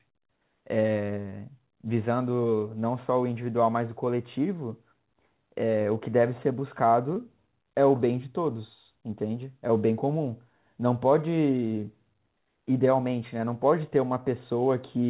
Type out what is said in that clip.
É, visando não só o individual, mas o coletivo, é, o que deve ser buscado é o bem de todos, entende? É o bem comum. Não pode idealmente, né? Não pode ter uma pessoa